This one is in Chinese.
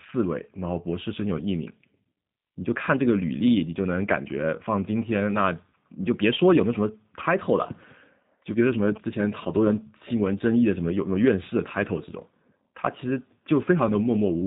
四位，然后博士生有一名。你就看这个履历，你就能感觉放今天那你就别说有没有什么 title 了，就比如说什么之前好多人新闻争议的什么有没有院士的 title 这种，他其实就非常的默默无